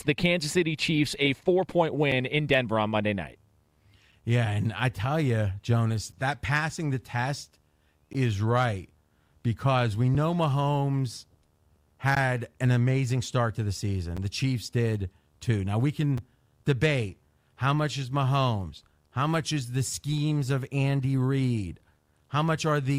the Kansas City Chiefs a 4-point win in Denver on Monday night. Yeah, and I tell you, Jonas, that passing the test is right because we know Mahomes had an amazing start to the season. The Chiefs did too. Now we can debate how much is Mahomes, how much is the schemes of Andy Reid, how much are